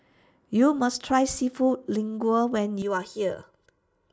you must try Seafood Linguine when you are here